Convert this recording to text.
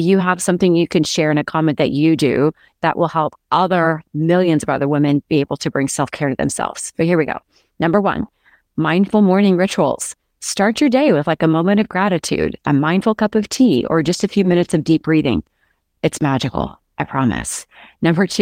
you have something you can share in a comment that you do that will help other millions of other women be able to bring self care to themselves. But here we go. Number one, mindful morning rituals. Start your day with like a moment of gratitude, a mindful cup of tea, or just a few minutes of deep breathing. It's magical, I promise. Number